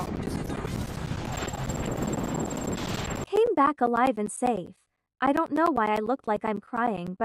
Came back alive and safe. I don't know why I looked like I'm crying but